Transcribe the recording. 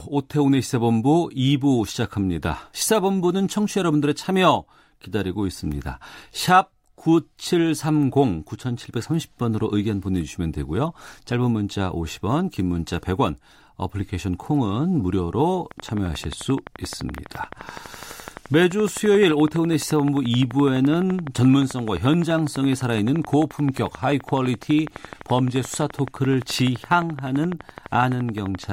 오태훈의 시사본부 2부 시작합니다. 시사본부는 청취자 여러분들의 참여 기다리고 있습니다. 샵 9730, 9730번으로 의견 보내주시면 되고요. 짧은 문자 50원, 긴 문자 100원, 어플리케이션 콩은 무료로 참여하실 수 있습니다. 매주 수요일 오태훈의 시사본부 2부에는 전문성과 현장성이 살아있는 고품격 하이 퀄리티 범죄 수사 토크를 지향하는 아는